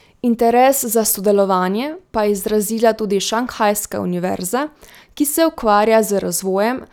Interes za sodelovanje pa je izrazila tudi Šanghajska Univerza, ki se ukvarja z razvojem